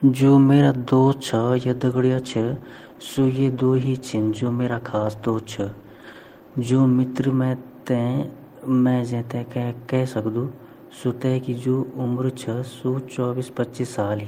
ता भोत दोस्त छिन ज़्यादा से ज़्यादा मेरा अपू से छोटा दोस्त मया वोना अर जन की मतलब बारह साल से लेकर अट्ठारह साल तक वेगा बाद मेते क्वे पसंद नि औंदा मेते बस यही उम्र तक पसंद औंदा